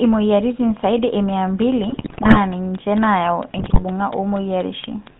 imoyiaritin saidi e mia mbili, na ninche nayau enkibunga o-morioshi.